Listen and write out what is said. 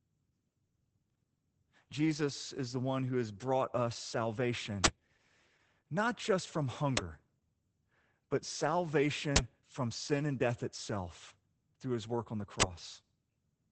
Jesus is the one who has brought us salvation, not just from hunger, but salvation from sin and death itself through his work on the cross.